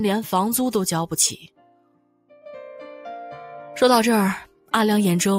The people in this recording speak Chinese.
连房租都交不起。说到这儿，阿良眼中